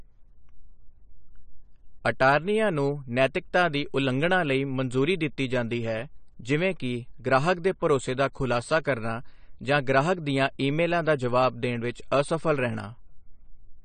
ਅਟਾਰਨੀਆਂ ਨੂੰ ਨੈਤਿਕਤਾ ਦੀ ਉਲੰਘਣਾ ਲਈ ਮਨਜ਼ੂਰੀ ਦਿੱਤੀ ਜਾਂਦੀ ਹੈ, ਜਿਵੇਂ ਕਿ ਗ੍ਰਾਹਕ ਦੇ ਭਰੋਸੇ ਦਾ ਖੁਲਾਸਾ ਕਰਨਾ ਜਾਂ ਗ੍ਰਾਹਕ ਦੀਆਂ ਈਮੇਲਾਂ ਦਾ ਜਵਾਬ ਦੇਣ ਵਿੱਚ ਅਸਫਲ ਰਹਿਣਾ।